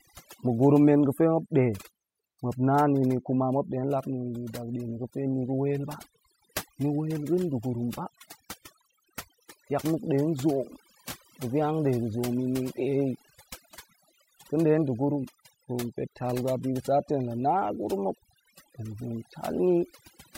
har muop na ni, ni nde kuma muop deni nie ga̱fe ni ga̱ wel ba, ni wel ga̱en nda̱gurum ba tiak muk denzoom ga̱ bi hanga̱l de ga̱ soom, ni nde i. Ga̱n nde nda̱ gurum gurum pet ta ga̱, bi ga̱ sa too hen la̱ na a gurum hok hen tong tal ni